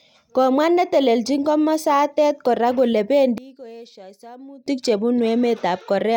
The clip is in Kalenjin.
Komwa netelchin komasatet kora kole pendi koesio samutik chebunu emet ab Korea